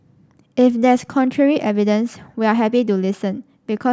if there's contrary evidence we are happy to listen because